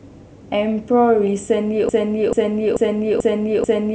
Amparo recently Pakora